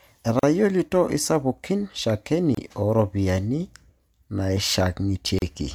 Etayiolito isapukin shakeni ooropiyiani naishang'itieki.